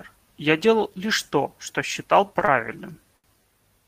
я делал лишь то, что считал правильным.